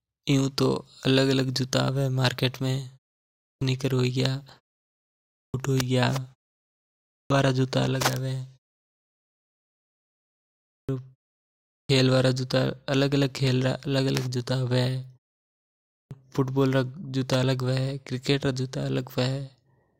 ईयु तो अलग-अलग जूता आवे मार्केट में स्नीकर हुई गया गम्बूट हुई गया। रा जूता अलग आवे अलग-अलग खेल रा अलग जूता हवे फुटबॉल रा अलग जूता हवे क्रिकेट रा अलग हवे।